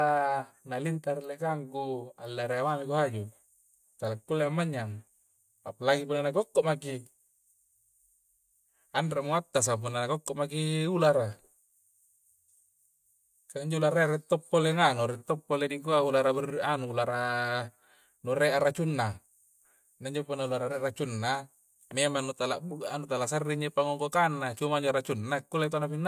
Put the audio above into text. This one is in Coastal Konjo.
na linta ri dallekangku allere laloji ku haju. talla kulle manyyang palagi punna na ko'ko maki, anremo attasa punna ko'ko maki ulara kah injo ulara ya rie' to pole nganu rie to pole dikua ulara ulara ber anu ulara nu rie arracung na, nanyu na punna ulara ra rie racunna memang nu tala bu tala sa're nyima'pagokanna cumang ni racunna kulle taua na pinnaja.